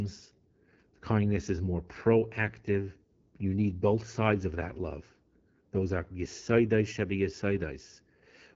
Kindness is more proactive. You need both sides of that love. Those are yisaidais shebi yisaidais.